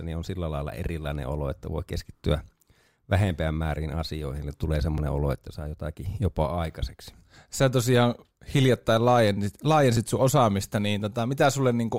niin on sillä lailla erilainen olo, että voi keskittyä vähempään määrin asioihin, niin tulee semmoinen olo, että saa jotakin jopa aikaiseksi. Sä tosiaan hiljattain laajensit, laajensit sun osaamista, niin tota, mitä sulle niin